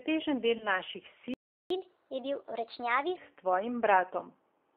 Pretežen del naših sil je bil v Rečnjavi s tvojim bratom.